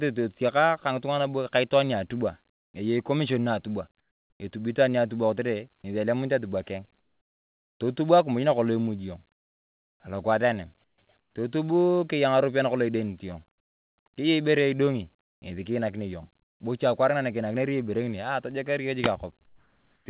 totiakaa ka itwaan niatubwa, kaa itwaan ni atubwa kotere ng’esi elemunit atubwa keng. Tolub akimuj na kolong imuji yong alo kwaas anam, totub keyaa ng'aropiyae nakolong idenit yong. Keyei ibere idong’i ng’esi kinakino yong. Bocha akwaar na kinakinere yong ibere ng’ini tojeker yong jik akop.